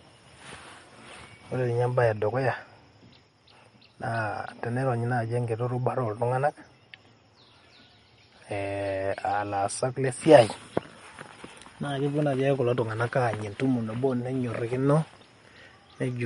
Ore nye embaye e dukuya naa tenironyi naji enkiti rubuta oltung'anak ee aa lasak le siai naake epuo naji ake kulo tung'anak aanya entumo nabo nenyorakino nejo